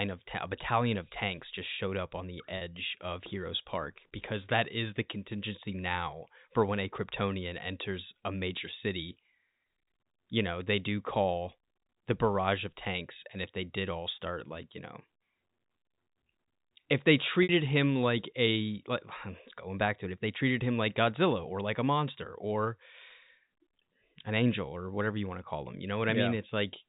of ta- a battalion of tanks just showed up on the edge of Heroes Park because that is the contingency now for when a Kryptonian enters a major city. You know they do call the barrage of tanks, and if they did all start like you know if they treated him like a like, going back to it, if they treated him like Godzilla or like a monster or an angel or whatever you want to call him, you know what I yeah. mean? It's like